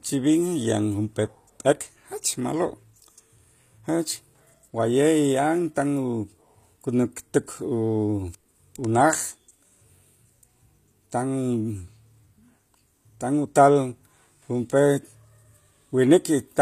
Uchij b'in yan junp'ee pek' jach ma'lo' jach wa'ye' yan tan ukänäktuk u- unaj tan tan utal junp'ee winik y